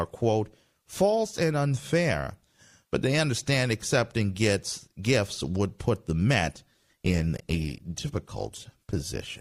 quote, false and unfair, but they understand accepting gifts would put the Met in a difficult position.